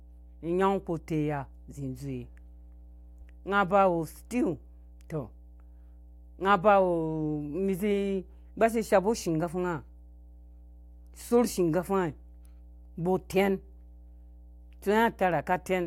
nyabgɔ kpu teiya zĩ dwowɛ nga bawa stew tɔh nga bawu mi zĩ gbashi shapu shinkafa nga sorh shinkafa nga gbɔ tɛn tsũwɛ atarhaka tɛn